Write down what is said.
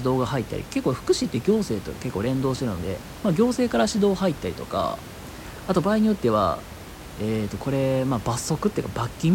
導が入ったり、結構福祉って行政と結構連動してるので、まあ行政から指導入ったりとか、あと場合によっては、えっ、ー、と、これ、まあ罰則っていうか罰金